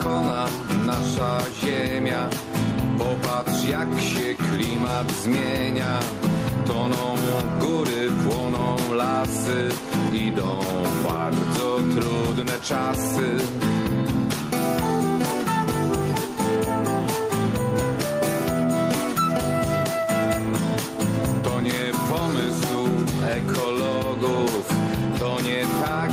zakona nasza ziemia Popatrz jak się klimat zmienia Toną góry, płoną lasy Idą bardzo trudne czasy